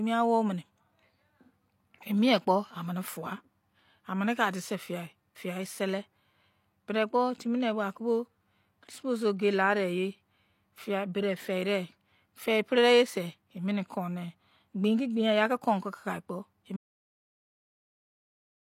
toimii a wuming enmiekpo amini fuwa fingar sele trinni nei sai ba bo kivisimsisi kinisimsisi ogei taideinja, beder ferdér fer epre dengese emisini kau nei gbiein kein gbain jai yeu kpo kon ati kikas tapo emini